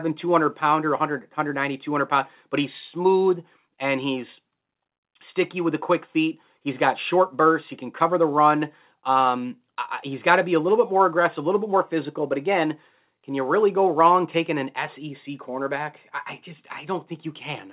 200 pounder, 100, 190, 200 pound, but he's smooth and he's sticky with the quick feet. He's got short bursts. He can cover the run. Um, he's got to be a little bit more aggressive, a little bit more physical, but again, can you really go wrong taking an SEC cornerback? I, I just I don't think you can.